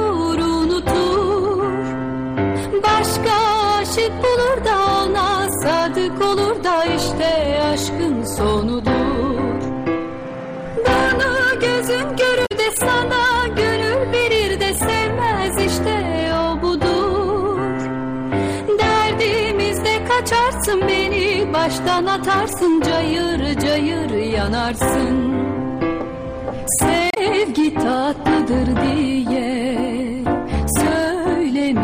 aşka aşık bulur da ona sadık olur da işte aşkın sonudur. Bunu gözün görür de sana gönül verir de sevmez işte o budur. Derdimizde kaçarsın beni baştan atarsın cayır cayır yanarsın. Sevgi tatlı.